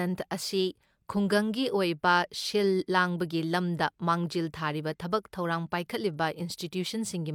ꯑꯥꯅꯟꯗ ꯑꯁꯤ ꯈꯨꯡꯒꯪꯒꯤ ꯑꯣꯏꯕ ꯁꯤꯜ ꯂꯥꯡꯕꯒꯤ ꯂꯝꯗ ꯃꯥꯡꯖꯤꯜ ꯊꯥꯔꯤꯕ ꯊꯕꯛ ꯊꯧꯔꯥꯡ ꯄꯥꯏꯈꯠꯂꯤꯕ ꯏꯟꯁꯇꯤꯇ꯭ꯌꯨꯁꯟꯁꯤꯡꯒꯤ